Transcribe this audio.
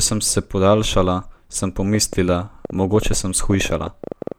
sem se podaljšala, sem pomislila, mogoče sem shujšala.